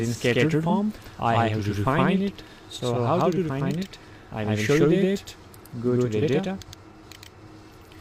in scattered form I have to refine it so how to refine it I will show you that go to the data